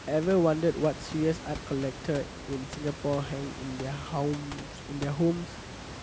ever wondered what serious art collector in Singapore hang in their in their homes